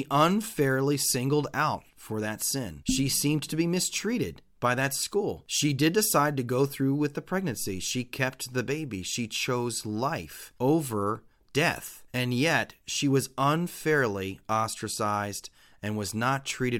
unfairly singled out for that sin she seemed to be mistreated by that school. She did decide to go through with the pregnancy. She kept the baby. She chose life over death. And yet, she was unfairly ostracized and was not treated